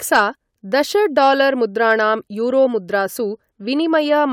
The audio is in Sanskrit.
दश डालर् मुद्राणां यूरो मुद्रासु विनिमय